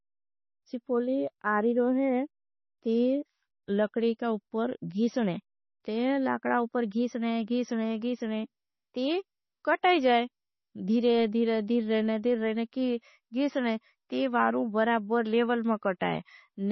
शिपोली आरी रोहने लकड़ी का उपर घीशने लकड़ा। उपर घीशने घीशने घीशने ती कटाई जाए धीरे धीरे। धीरे, धीरे, धीरे, की घीशने, ती वारू बराबर लेवल। में कटाई